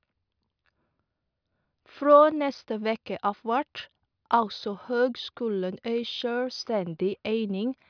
Frå neste veke av vert altså høgskulen ei sjølvstendig eining,